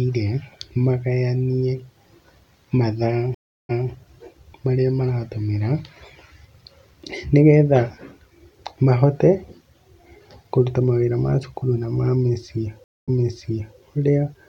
magayanie mathaa marĩa maratũmĩra, nĩgetha mahote kũruta mawĩra ma cukuru na ma mĩciĩ. Rĩrĩa